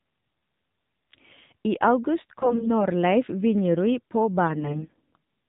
I august kom Norleiv Vinjerui på banen.